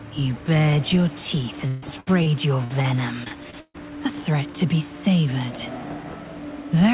You bared your teeth and sprayed your venom. A threat to be savored. Very